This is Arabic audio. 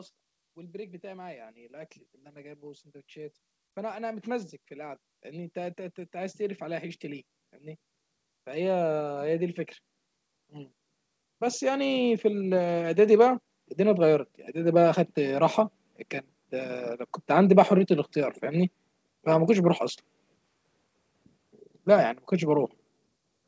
اصلا والبريك بتاعي معايا يعني الاكل اللي انا جايبه سندوتشات فانا انا متمزج في القعده لان انت انت انت أنت عايز تقرف عليها عيشتي ليه فاهمني فهي هي دي الفكره مم. بس يعني في الاعدادي بقى الدنيا اتغيرت اعدادي بقى اخدت راحه كانت آه، كنت عندي بقى حريه الاختيار فاهمني فما كنتش بروح اصلا لا يعني ما كنتش بروح